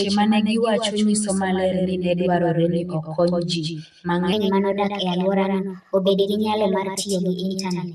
weche ma ne giwacho nyiso maler ni ne dwarore ni okony ji mang'eny ma nodak e alworano obed gi nyalo mar tiyo gi intanet.